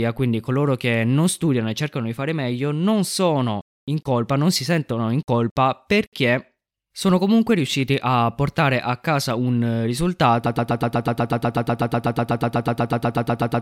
quindi coloro che non studiano e cercano di fare meglio, non sono in colpa, non si sentono in colpa perché sono comunque riusciti a portare a casa un eh, risultato ed